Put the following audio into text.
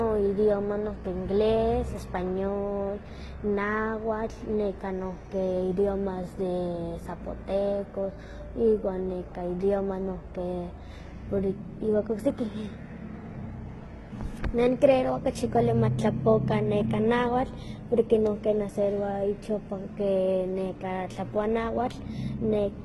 no idioma inglés, español, nahuatl, nekan nohki idiomas de zapotecos, iwan neka idioma nohki por iwa ke oksiki. Ne nicreeroba kachi kuali matitlapowaka nehuatl porque kana se ich ohpa tlapowa nahuatl neka